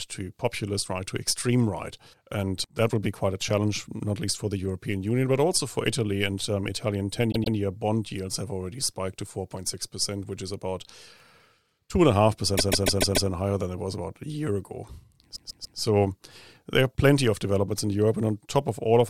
to populist right to extreme right. And that will be quite a challenge, not least for the European Union, but also for Italy. And um, Italian 10 year bond yields have already spiked to 4.6%, which is about 2.5% higher than it was about a year ago. So there are plenty of developments in Europe. And on top of all of